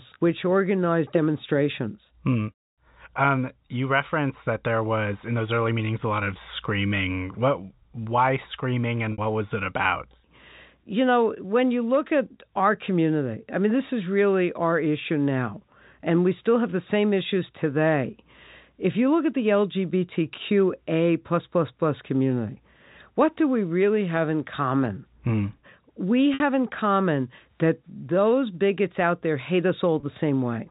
which organized demonstrations. Hmm. Um, you referenced that there was, in those early meetings, a lot of screaming. What, why screaming and what was it about? you know, when you look at our community, I mean, this is really our issue now, and we still have the same issues today. If you look at the LGBTQA plus plus plus community, what do we really have in common? Mm. We have in common that those bigots out there hate us all the same way.